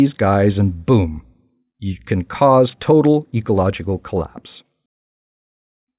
these guys, and boom, you can cause total ecological collapse.